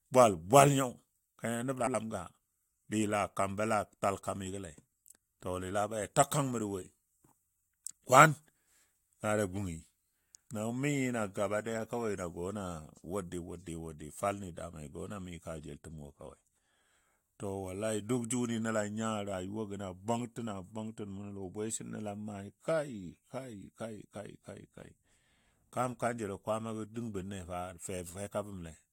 bwalbwal nyo kana nəblamka dila kambɔ la tal kamigɔle. To laa be da taa kang məndi woi kwan laa da gungi na mi nyi na gaba ɗaya kawai gɔ naa wurdii wurdii wurdii, falni damai gɔ na mi ka jeltəm wo kawai. To wallahi duk jʊni nəl a nya rayuwa gən a bwangtən a bwangtən nəl a maai, kai kai kai kai kai kam kanjəlɔ kwaamagɔ dəng bənle fa fe feka bəmle.